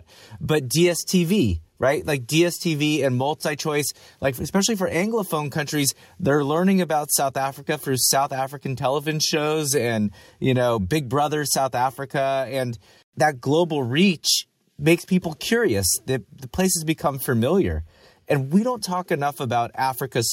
But DSTV, right? Like DSTV and MultiChoice, like especially for anglophone countries, they're learning about South Africa through South African television shows and, you know, Big Brother South Africa and that global reach makes people curious. The, the place has become familiar. And we don't talk enough about Africa's